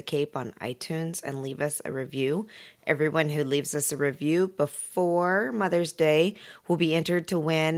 Cape on iTunes and leave us a review. Everyone who leaves us a review before Mother's Day will be entered to win